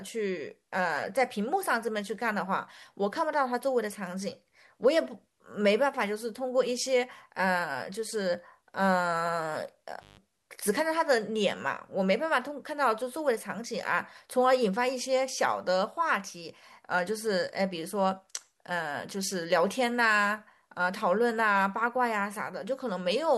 去，呃，在屏幕上这么去干的话，我看不到他周围的场景，我也不没办法，就是通过一些呃，就是呃呃，只看到他的脸嘛，我没办法通看到就周围的场景啊，从而引发一些小的话题，呃，就是呃，比如说呃，就是聊天呐、呃，讨论呐、八卦呀、啥的，就可能没有